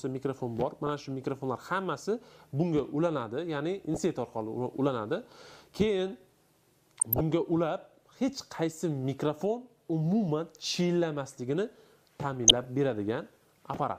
mikrofon bor mana shu mikrofonlar hammasi bunga ulanadi ya'ni inset orqali ulanadi keyin bunga ulab hech qaysi mikrofon umuman chillamasligini ta'minlab beradigan apparat